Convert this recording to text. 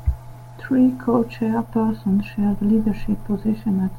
Three co-chairpersons share the leadership position at